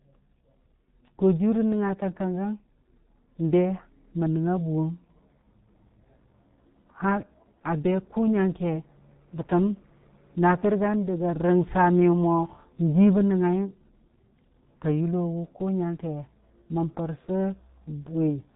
koojiyu rə nəngngatang ka gəng n'be mən nəngnga buuwong, har a be kʊ nyang ke, bətəm n' kəu rigan dəgga rəngsa miyʊ mo n'jii bən nəngngayəng, ka yullo wʊ kʊ nyangke, mən pərsa bwi